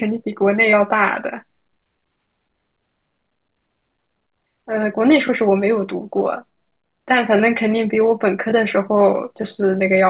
肯定比国内要大的。呃，国内硕士我没有读过，但反正肯定比我本科的时候就是那个要